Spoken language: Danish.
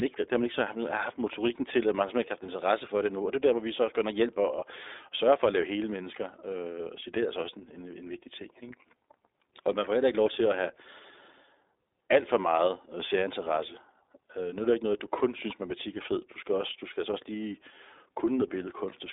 ikke, det har man ikke så haft, haft motorikken til, at man simpelthen ikke har haft interesse for det nu. Og det er der, hvor vi så også går ind og hjælper og sørger for at lave hele mennesker. Øh, så det er altså også en, en, en vigtig ting. Ikke? Og man får heller ikke lov til at have alt for meget øh, særinteresse. Øh, nu er det ikke noget, du kun synes, matematik er fed. Du skal, også, du skal altså også lige kunne noget billedkunst, du